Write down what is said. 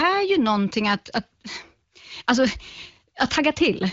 är ju någonting att, att alltså, att tagga till.